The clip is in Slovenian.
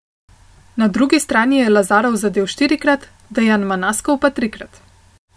Na drugi strani je Lazarov zadel štirikrat, Dejan Manaskov pa trikrat.